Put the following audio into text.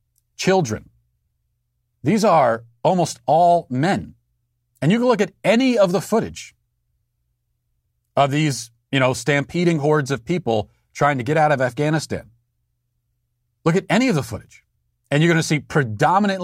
children. These are almost all men. And you can look at any of the footage of these, you know, stampeding hordes of people trying to get out of Afghanistan. Look at any of the footage, and you're going to see predominantly,